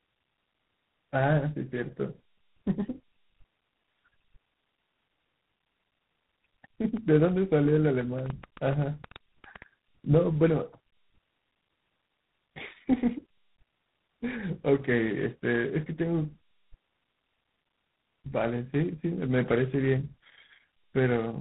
Ah, sí, cierto. ¿De dónde salió el alemán? Ajá. No, bueno, ok, este, es que tengo, vale, sí, sí, me me parece bien, pero,